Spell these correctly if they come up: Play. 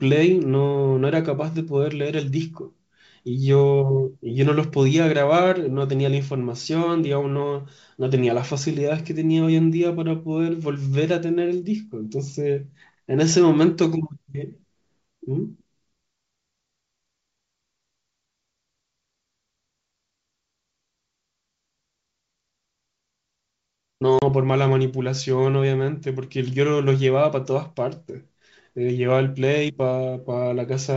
Play no, no era capaz de poder leer el disco. Y yo, y yo no los podía grabar, no tenía la información, digamos, no, no tenía las facilidades que tenía hoy en día para poder volver a tener el disco. Entonces, en ese momento como que... ¿Mm? No, por mala manipulación, obviamente, porque el Yoro los llevaba para todas partes. Eh, llevaba el play para la casa